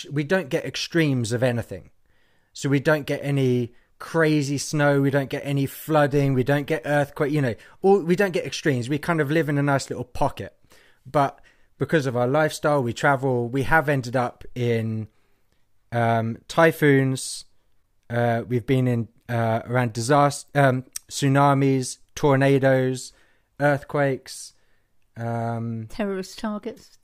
we don't get extremes of anything. So we don't get any crazy snow, we don't get any flooding, we don't get earthquake, you know, we don't get extremes. We kind of live in a nice little pocket. But because of our lifestyle, we travel, we have ended up in um, typhoons, uh, we've been in uh, around disaster, um, tsunamis, tornadoes, earthquakes. Um, Terrorist targets,